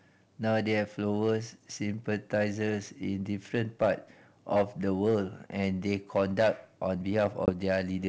now they have followers sympathisers in different part of the world and they conduct on behalf of their leaders